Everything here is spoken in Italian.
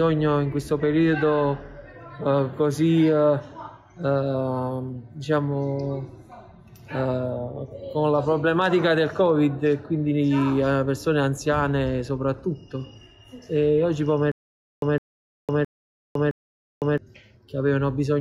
bisogno in questo periodo eh, così eh, eh, diciamo con la problematica del Covid, quindi persone anziane soprattutto. E oggi pomeriggio che avevano bisogno